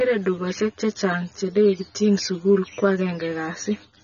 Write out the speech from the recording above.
kikerei dukosiek che chang che lekitjini sukul ko agenge kasi